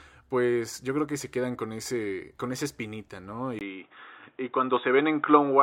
pues yo creo que se quedan con, ese, con esa espinita, ¿no? Y, y cuando se ven en Clone